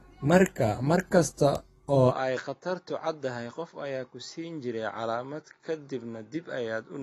Markaa mar kasta oo ay khatartu caddahay qof ayaa ku siin jiray calaamad ka dibna dib ayaad u